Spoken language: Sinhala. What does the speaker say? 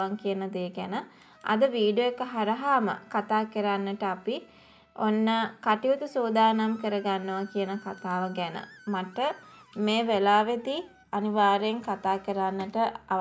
කියන දේ ගැන අද වීඩියෝ එක හරහාම කතා කරන්නට අපි ඔන්න කටයුතු සූදානම් කරගන්නවා කියන කතාව ගැන මට මේ වෙලාවේදී අනිවාර්යෙන් කතා කරන්නට